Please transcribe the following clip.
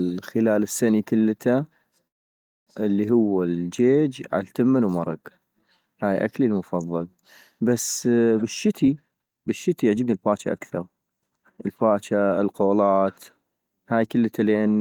خلال السني كلتا ، الي هو الضجيج عالتمن ومرك ، هاي اكلي المفضل - بس بالشتي، بالشتي يعجبني الباجة اكثر ، الباجة، القولات ، هاي كلتا لانو